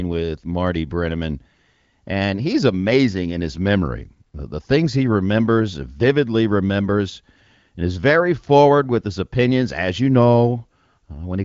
with Marty Brennaman. And he's amazing in his memory. The things he remembers, vividly remembers, and is very forward with his opinions, as you know uh, when he